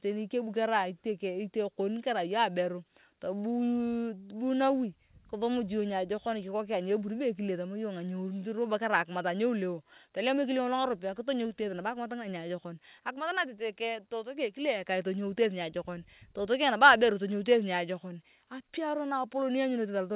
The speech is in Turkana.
teni kebu karai itekeng itiokon karai iyong aberu buuuu bu nawi kithumuj yong niajokon aniebuni bo ekile tama yong enyounit karai akimat anyou leo tolem ekile ngolo ngaropiae ketonyout eeth nabo akimat ngina niajokon akimat natete totekeng ekile itenyeut eeth niajokon totekeng nabo aberu itenyent eeth niajokon apiaro naapolon ianyunete alotooma